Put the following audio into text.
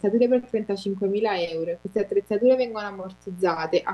per 35.000 euro e queste attrezzature vengono ammortizzate a